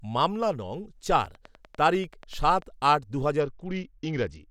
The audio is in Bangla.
মামলা নং চার, তারিখ সাত আট দুহাজার কুড়ি ইং